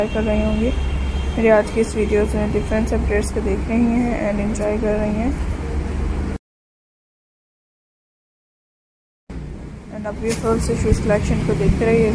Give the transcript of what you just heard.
कर रही होंगी मेरे आज की इस वीडियो से डिफरेंस अपडेट्स को देख रही हैं एंड इन्जॉय कर रही हैं एंड आप फुल से शूज़ कलेक्शन को देखते रहिएगा